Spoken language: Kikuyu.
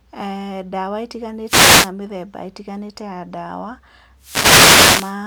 dawa ĩtiganĩte kana mĩthemba itiganĩte ya dawa agũri